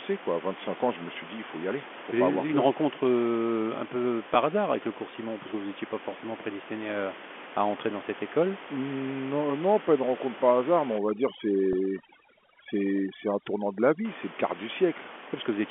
lancer. Quoi. À 25 ans, je me suis dit, il faut y aller. Faut pas eu une rencontre euh, un peu par hasard avec le cours Simon, parce que vous n'étiez pas forcément prédestiné à, entrer dans cette école mmh, non, pas de rencontre par hasard, mais on va dire c'est c'est un tournant de la vie, c'est le quart du siècle. Parce que vous étiez